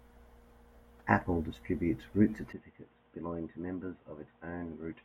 Apple distributes root certificates belonging to members of its own root